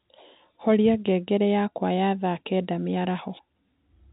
horĩa ngengere yakwa ya thaa kenda mĩaraho